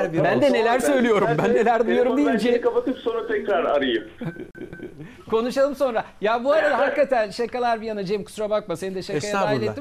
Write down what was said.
bir Ben de neler söylüyorum. Ben, neler duyuyorum telefondan deyince- şeyi kapatıp sonra tekrar arayayım. Konuşalım sonra. Ya bu arada hakikaten şakalar bir yana Cem kusura bakma seni de şakaya dahil ettim